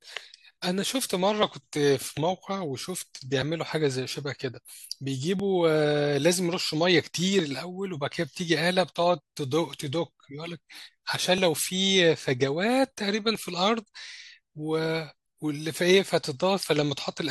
انا شفت مره كنت في موقع وشفت بيعملوا حاجه زي شبه كده بيجيبوا آه لازم يرشوا ميه كتير الاول وبعد كده بتيجي آلة بتقعد تدق تدق يقول لك عشان لو في فجوات تقريبا في الارض و واللي في ايه فتضاف فلما تحط